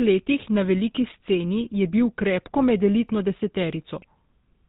letih na veliki sceni je bil krepko med elitno deseterico!